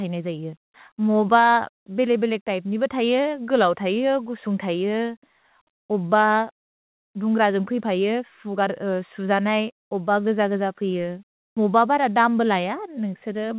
है नै जै ये। मोब बेले-बेलेक् थैये, ग्लौ थैये, गुसुन्ग् थैये, ओब दुन्ग्र जुन्ग् कुइ पैये, फुगत्, सुज नै, ओब गज-गज पैये। मोब बर दम्ब लैअ, नन्ग्स र